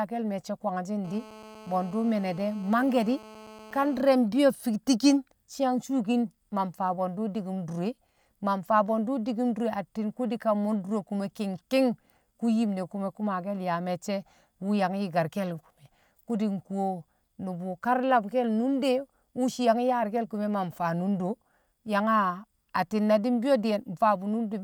yaake̱l me̱cce̱ kwangshi̱n di̱ bwe̱ndṵ me̱ne̱ de̱ mang ke̱ di̱ kan dire mbi̱yo̱ fiktikin shi̱ yang shuukin ma mfaa we̱ndṵ di̱kum dur e̱, ma mfaa bwe̱ndṵ di̱kṵm atti̱n kṵ di̱ kan mur dure kṵme̱ king king kṵ ying ne̱ kṵme̱ ke̱ maake̱l yaa me̱cce̱ wṵ yang ye̱karke̱l kṵ di̱ nko nṵbṵ kar lamke̱l nunde wṵ shii yang yaarke̱l kṵme̱ ma mfaa nundo yangka atti̱n na di mbi̱yo̱ di̱ye̱n mfaabu nunde,